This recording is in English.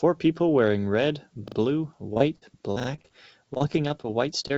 Four people wearing red blue white black walking up a white